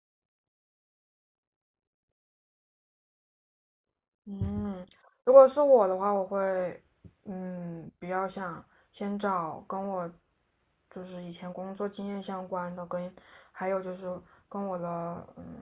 嗯，如果是我的话，我会，嗯，比较想先找跟我就是以前工作经验相关的，跟还有就是跟我的嗯